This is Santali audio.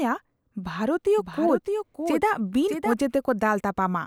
ᱵᱷᱟᱨᱚᱛᱤᱭᱚ ᱠᱳᱪ ᱪᱮᱫᱟᱜ ᱵᱤᱱ ᱚᱡᱮ ᱛᱮᱠᱚ ᱫᱟᱞᱼᱛᱟᱯᱟᱢᱟ ᱾